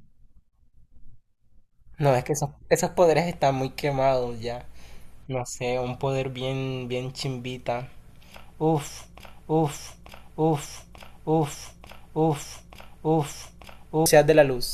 No, es que esos, esos poderes están muy quemados ya. No sé, un poder bien, bien chimbita. Uf, velocidad de la luz,